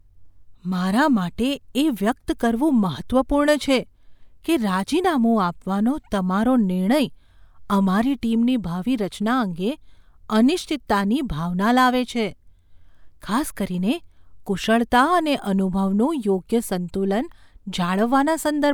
મારા માટે એ વ્યક્ત કરવું મહત્વપૂર્ણ છે કે રાજીનામું આપવાનો તમારો નિર્ણય અમારી ટીમની ભાવિ રચના અંગે અનિશ્ચિતતાની ભાવના લાવે છે, ખાસ કરીને કુશળતા અને અનુભવનું યોગ્ય સંતુલન જાળવવાના